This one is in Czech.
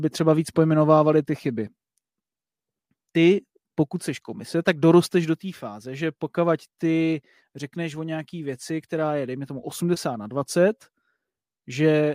třeba víc pojmenovávali ty chyby. Ty, pokud jsi komise, tak dorosteš do té fáze, že pokud ty řekneš o nějaký věci, která je, dejme tomu, 80 na 20, že